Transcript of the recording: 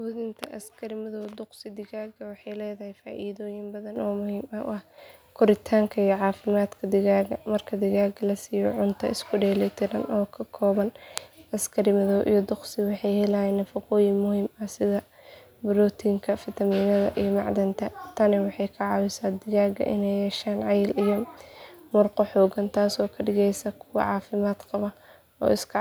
Quudinta askari madow duqsi digaaga waxay leedahay faa’iidooyin badan oo muhiim u ah koritaanka iyo caafimaadka digaaga. Marka digaaga la siiyo cunto isku dheelitiran oo ka kooban askari madow iyo duqsi waxay helaan nafaqooyin muhiim ah sida borotiinka, fiitamiinada iyo macdanta. Tani waxay ka caawisaa digaaga inay yeeshaan cayil iyo murqo xooggan taasoo ka dhigaysa kuwo caafimaad qaba oo iska